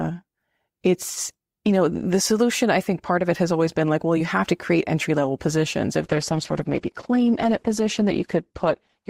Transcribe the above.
it's, you know, the solution, I think part of it has always been like, well, you have to create entry level positions. If there's some sort of maybe claim edit position that you could put